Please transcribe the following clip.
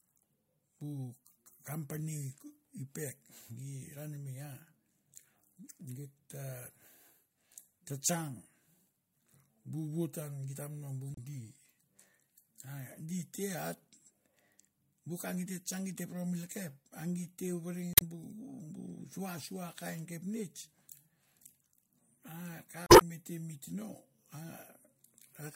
Bu kampani i pek gi ranmei ah geit ta tsa tsang, bu vout an geit tam no, bu di, di tea bu ka gi te tsatsang gi te poro mi lakep, a gi te vore bu bu sua sua kain kapnets a kap vodonme te mi tino a